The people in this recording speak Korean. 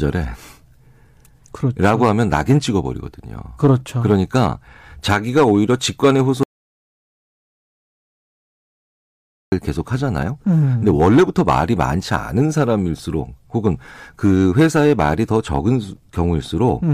그렇죠. 라고 하면 낙인 찍어버리거든요. 그렇죠. 그러니까 자기가 오히려 직관에 호소하기 계속 하잖아요. 음. 근데 원래부터 말이 많지 않은 사람일수록 혹은 그 회사의 말이 더 적은 경우일수록